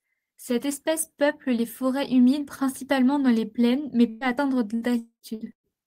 Cette espèce peuple les forêts humides principalement dans les plaines mais peut atteindre d'altitude.